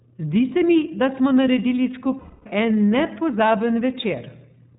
Zdi se mi, da smo naredili skupaj en nepozaben večer.